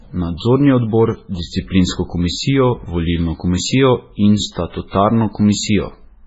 nadzorni odbor, disciplinsko komisijo, volilno komisijo in statutarno komisijo.